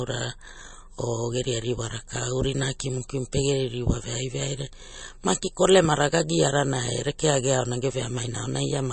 naura or geria ririwa rakau rina kimukimu pege ririwa veai veaira maki kolemara ga giarava eh rekea ge aona ge veaniaina aonai ga